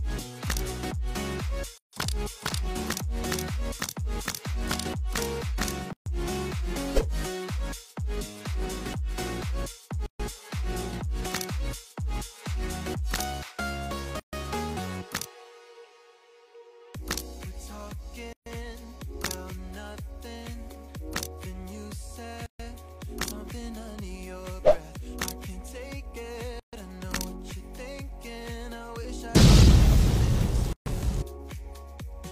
talking about nothing, but then you said something under your breath. I can take it, I know what you're thinking. I wish I could.